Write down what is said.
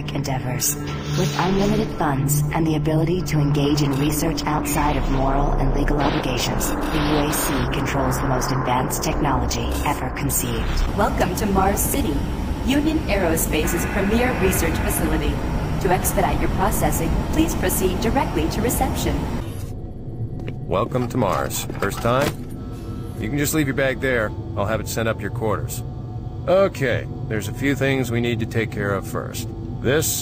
endeavors. With unlimited funds and the ability to engage in research outside of moral and legal obligations, the UAC controls the most advanced technology ever conceived. Welcome to Mars City, Union Aerospace's premier research facility. To expedite your processing, please proceed directly to reception. Welcome to Mars. First time? You can just leave your bag there. I'll have it sent up your quarters. Okay, there's a few things we need to take care of first. This